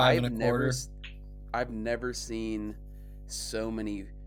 five I've and a never, quarter. I've never seen so many